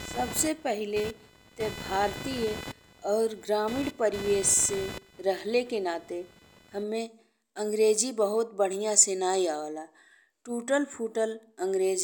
सबसे पहिले ते भारतीय और ग्रामीण परिवेश से रहले के नाते हम्मे अंग्रेजी बहुत बढ़िया से नाहीं आवेला। टूटल फुटल अंग्रेजी